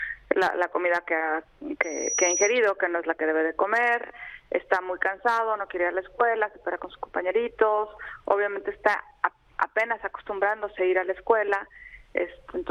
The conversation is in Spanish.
la, comida que ha, que, ha ingerido, que no es la que debe de comer, está muy cansado, no quiere ir a la escuela, se espera con sus compañeritos, obviamente está apenas acostumbrándose a ir a la escuela,